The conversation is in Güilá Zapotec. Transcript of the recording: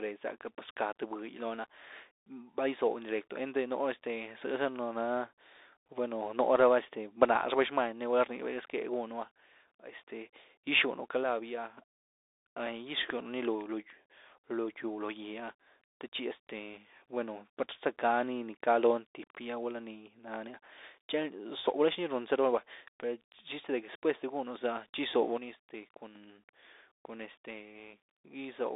bred záck’a pues rcá th bë’gy lony’a vel gyzobuu ni directo einty nú este zëza na, bueno, nú raba este bnaz raba xmany ni gulá rny raba zqué gunu’a este gyxunu calav’gy ‘a gyxunu ni loo gýw lo gýe ‘a te tchi este, bueno pat rzacka ni ni cálon tip gy, gulá ni nany tchi zó gula xi run za raba vá, per el chiste de que después de ni gunu zë’ah tchi gysobu ni este cun-cun este gyzobu